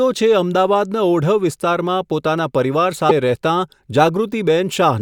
છે અમદાવાદના ઓઢવ વિસ્તારમાં પોતાના પરિવાર સાથે રહેતાં જાગૃતિબહેન શાહના.